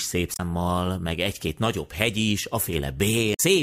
szép számmal, meg egy-két nagyobb hegy is, aféle bérc, szép